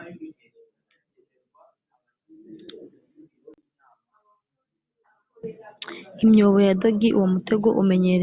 imyobo ya dodgy, uwo mutego umenyerewe.